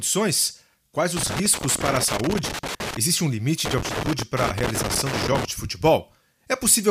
condições? Quais os riscos para a saúde? Existe um limite de altitude para a realização de jogos de futebol? É possível